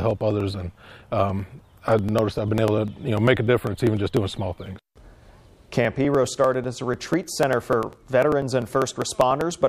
help others, and um, I've noticed I've been able to you know, make a difference even just doing small things. Camp Hero started as a retreat center for veterans and first responders, but